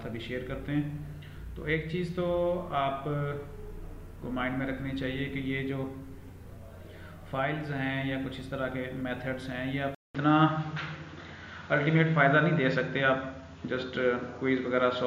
अभी शेयर करते हैं तो एक चीज़ तो आप को माइंड में रखनी चाहिए कि ये जो फाइल्स हैं या कुछ इस तरह के मेथड्स हैं ये आपको इतना अल्टीमेट फ़ायदा नहीं दे सकते आप जस्ट क्विज़ uh, वगैरह